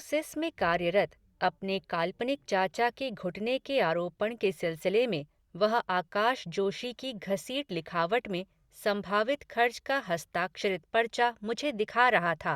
में कार्यरत, अपने काल्पनिक चाचा के घुटने के आरोपण के सिलसिले में, वह आकाश जोशी की घसीट लिखावट में, संभावित खर्च का हस्ताक्षरित पर्चा मुझे दिखा रहा था